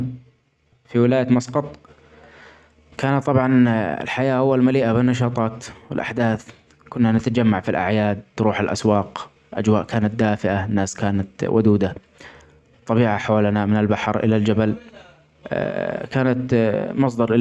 في ولايه مسقط كانت طبعا الحياه اول مليئه بالنشاطات والاحداث كنا نتجمع في الاعياد نروح الاسواق اجواء كانت دافئه ناس كانت ودوده طبيعه حولنا من البحر الي الجبل كانت مصدر